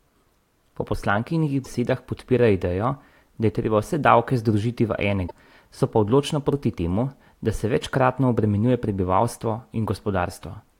Po poslankinih besedah podpirajo idejo, da je treba vse davke združiti v enega, so pa odločno proti temu, da se večkratno obremenjuje prebivalstvo in gospodarstvo.